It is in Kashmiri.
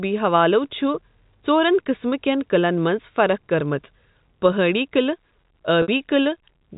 حوالو چھُ ژورن قٕسمہٕ کٮ۪ن قٕلعن منٛز فرق کٔرمٕژ پہٲڑی قٕلہٕ، آبی قٕلہٕ،